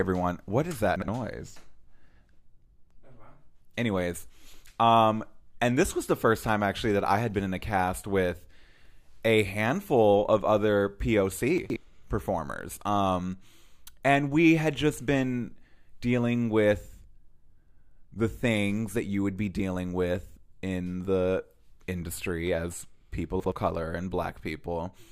everyone. What is that noise? Anyways, um and this was the first time actually that I had been in a cast with a handful of other POC performers. Um and we had just been dealing with the things that you would be dealing with in the industry as people of color and black people.